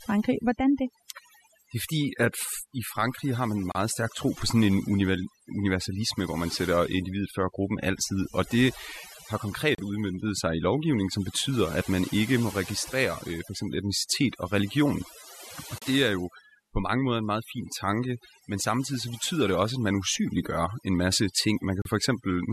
Frankrig. Hvordan det? Det er fordi, at i Frankrig har man en meget stærk tro på sådan en universalisme, hvor man sætter individet før gruppen altid, og det har konkret udmyndtet sig i lovgivning, som betyder, at man ikke må registrere øh, for eksempel etnicitet og religion og det er jo på mange måder en meget fin tanke, men samtidig så betyder det også, at man usynliggør en masse ting. Man kan for eksempel, nu